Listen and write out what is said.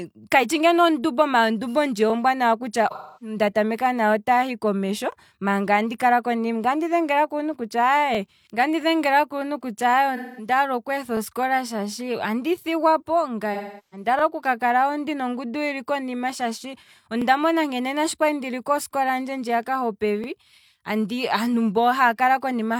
kayishi ngeno ondumbo, ondumbo ndjiya ombwaanawa kutya nda tameka nayo otaahi komesho maala ngaye andi kalako nima, ngaye andi dhengele aakuluntu kutya aye, ondaal okweetha osiko shaashi andi thigwapo, ngaye hala oku kakala ndina ongundu hili konima shaashi, ondamona nkene naashi kwali ndili posikola handje ndjiya ho pevi aantu kwali